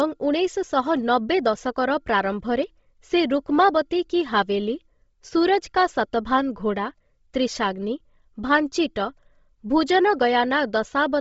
ଉଣେଇଶ ନବେ ଦଶକର ପ୍ରାରମ୍ଭରେ ସେ ରୁକ୍ମାବତୀ କି ହାଭେଲି, ସୁରଜ କା ସତଭାନ ଘୋଡା, ତ୍ରିଶାଗ୍ନି, ଭାଞ୍ଚିଟ, ଭୁଜନଗୟାନା ଦଶାବଥାରା